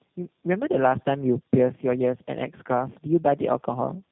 you remember the last time you pierce your ears at X Craft did you buy the alcohol